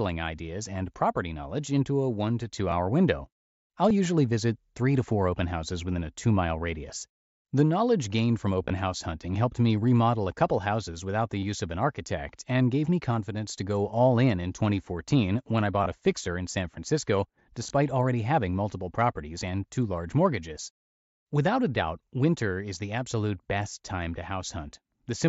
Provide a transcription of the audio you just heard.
ideas and property knowledge into a 1 to 2 hour window. I'll usually visit 3 to 4 open houses within a 2 mile radius. The knowledge gained from open house hunting helped me remodel a couple houses without the use of an architect and gave me confidence to go all in in 2014 when I bought a fixer in San Francisco, despite already having multiple properties and two large mortgages. Without a doubt, winter is the absolute best time to house hunt. The simple